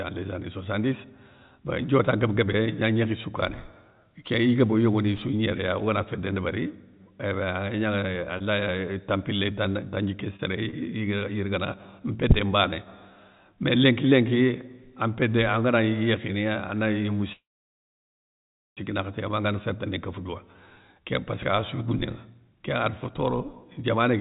dans les zané soixante ndiss, béin diota guéb guébé gna gnékhissou kané, iké igobo yogonissou gni yéréya ogana fédé ndébéri, ébein aygnaŋana alay tampilé, tan tandjiké sér yirigana, mpédé mbané. Mé lénki lénki, an mpédé angana gnii yékhini, ane yimou siki nakhati mangane sér tane ni kéff douwa, kén passkeu assouya gounénŋa, kénŋa ad fo toro diamané